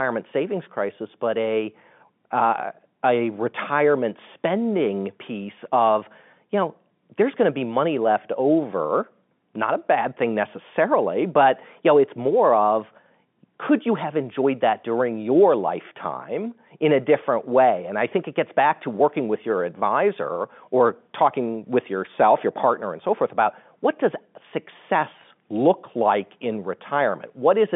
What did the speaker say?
retirement savings crisis, but a uh, a retirement spending piece of, you know, there's going to be money left over. Not a bad thing necessarily, but you know, it's more of could you have enjoyed that during your lifetime in a different way? And I think it gets back to working with your advisor or talking with yourself, your partner, and so forth about what does success look like in retirement? What is